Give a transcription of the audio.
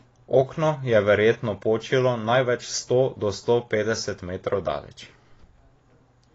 Okno je verjetno počilo največ sto do sto petdeset metrov daleč.